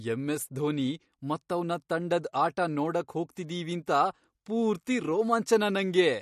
MS. Dhoni ಮತ್ತವ್ನ ತಂಡದ್ ಆಟ ನೋಡಕ್ ಹೋಗ್ತಿದೀವೀಂತ ಪೂರ್ತಿ ರೋಮಾಂಚನ ನಂಗೆ.